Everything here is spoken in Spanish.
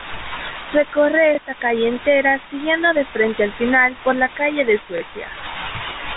Recorre esta calle entera siguiendo de frente al final por la calle de Suecia.